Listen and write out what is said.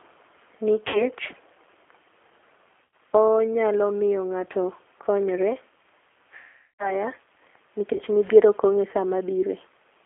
nikech onyalo miyo ng'ato konyore nikech midhiero ok ong'e sama bire.